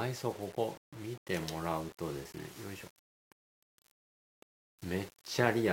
内装ここ見てもらうとですねよいしょめっちゃリ